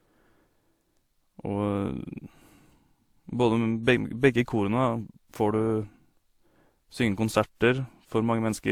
Og både m begg begge korene, da, får du synge konserter for mange mennesker.